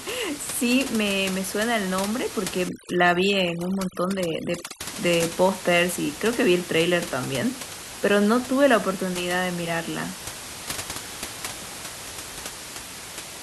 Sí, me, me suena el nombre porque la vi en un montón de, de, de pósters y creo que vi el tráiler también, pero no tuve la oportunidad de mirarla.